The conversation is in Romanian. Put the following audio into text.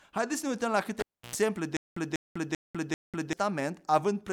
Haideți să ne uităm la câteva exemple de Testament, având